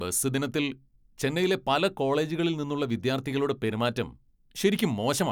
Bus ദിനത്തിൽ ചെന്നൈയിലെ പല കോളേജുകളിൽ നിന്നുള്ള വിദ്യാർത്ഥികളുടെ പെരുമാറ്റം ശരിക്കും മോശമാണ്.